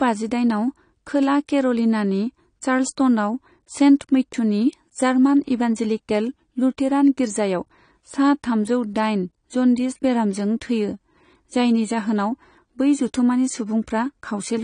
बाजिदाइनआव खोला केर'लिनानि चार्ल्सटनआव सेन्ट मैथ्युनि जार्मान इभान्जेलिकेल लुथेरान गिर्जायाव सा थामजौ दाइन जन्दिस बेरामजों थैयो, जायनि जाहोनाव बै जथुमानि सुबुंफ्रा खावसेल'